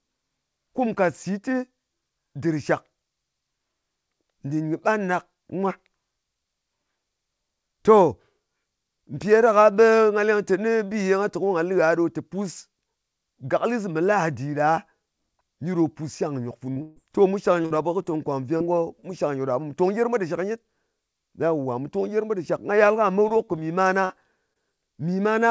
ko mù kàt sìt ɗɨ dɨr shak nɗìn kɨ ɓanɗak mwa. To, mpì ɗa ɗaka ɓe nga leng teni bi ye nga te ko nga lɨ gha ɗo tè, pus gàklɨs mɨ làdi ɗa, nyi ɗo pus shankɨ nyòk funu. To mu shangnyòk ɗa, ɓe kɨ tong kwàk nveng ko mu shangnyòk ɗa ɓe mù tòng gyerm mwa dɨ shàk nyet. Ya wa, mù tong gyerm mwa dɨ shak. Nga yal kà met wok kɨ mì mana. Mì mana